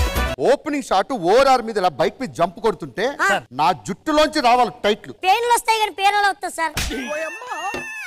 opening shot are మీద ఇలా bike మీద జంప్ కొడుతుంటే నా జుట్టులోంచి రావాలి టైట్లు పేర్లు వస్తాయి కానీ పేర్లు వస్తాయి సార్